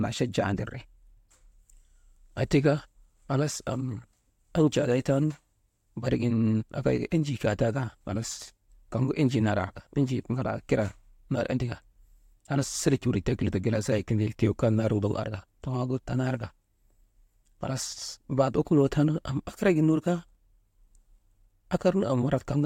ŋalaa chajaa andindri. Aatika halas am an̰tee aday taanu, barigin akayka enjii kaataa kaa halas kaŋgu enjii nar arka enjii ŋalaa kiraa nar endika, halas selij wir tindi lutok gilasaayek wir tikaa nar ndoŋu arka kaŋ waagu tanarka halas bat okunoo taanu am akara gin ner kaa, akarnu marat kaŋ